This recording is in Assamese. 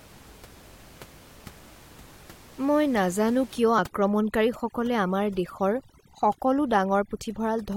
মই নাজানো কিয় আক্ৰমণকাৰীসকলে আমাৰ দেশৰ সকলো ডাঙৰ পুথিভঁৰাল